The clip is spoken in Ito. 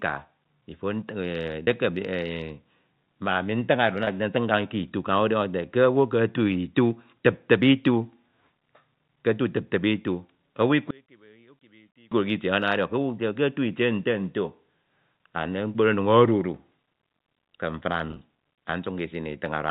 beto ana ntiñ kaña iko itu owu ọdiọñọ ke owu eke otu itie, tip tip itu, owu ikip uto iko oro ana ọdiọño ke otu itie nte nte o and mkpo oro ono inñ odudu ke mtin emi and nsuk nka isi nditiñ oro,